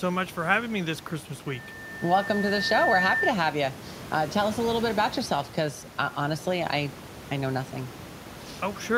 so much for having me this Christmas week. Welcome to the show. We're happy to have you. Uh, tell us a little bit about yourself, because uh, honestly, I I know nothing. Oh, sure.